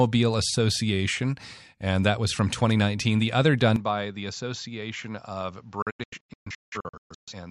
Automobile Association, and that was from 2019. The other done by the Association of British Insurers, and